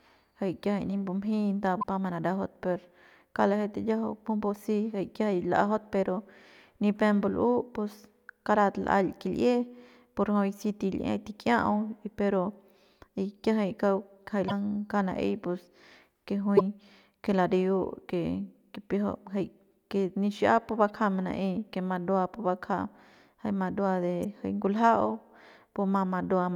Jay kiajay nip mbumjey nda pa manarajaut per kauk la'eje tiyajau pumbu si jay kiajay l'ajaut pero nipep mbul'u pus karat l'aik kil'ie pu rajuik si tik'iau pero kiajay kauk jay lamang kauk na'ey pus que juy que lariu que kipiajay que nixiap pu bakja mana'ey que madua pu bakja jay madua de nguljau pu ma madua